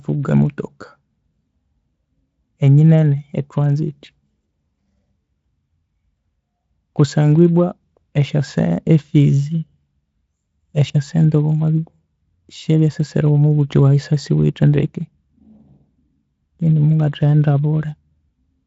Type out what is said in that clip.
engavuga emothoka enyinene etransit kusangwa ibwa esyase efees esya sente obo omwabi syabya esisiriho obuthi waghe esasiwithe ndeke then mugathaghenda bulhi